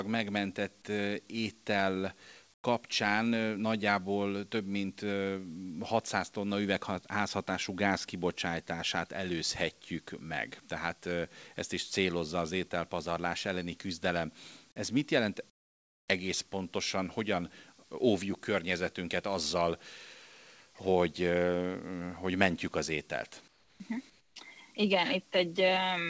megmentett eh, étel kapcsán nagyjából több mint 600 tonna üvegházhatású gáz kibocsátását előzhetjük meg. Tehát ezt is célozza az ételpazarlás elleni küzdelem. Ez mit jelent egész pontosan, hogyan óvjuk környezetünket azzal, hogy, hogy mentjük az ételt? Mhm. Igen, itt egy